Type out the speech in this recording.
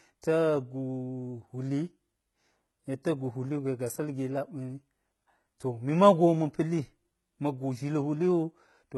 ta̱-gu hwuli yek ta̱ gu hwuli wugo yek gasa̱l gi -lak-a̱ mi mago ma̱ pa̱li, ma̱ gu zhil hwuli wu to